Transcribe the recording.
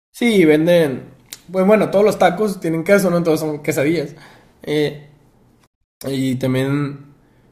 Sí, venden. Pues bueno, todos los tacos tienen queso, ¿no? Entonces son quesadillas. Eh, y también